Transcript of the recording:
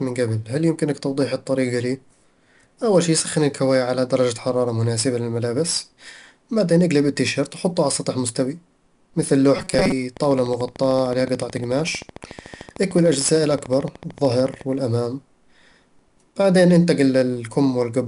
من قبل. هل يمكنك توضيح الطريقة لي؟ أول شي، سخّن الكواية على درجة حرارة مناسبة للملابس بعدين، اقلب التي شيرت وحطه على سطح مستوٍي، مثل لوح الكيّ أو طاولة مغطاة عليها قطعة قماش اكوي الأجزاء الأكبر الظهر والأمام، ثم انتقل للكم والقبة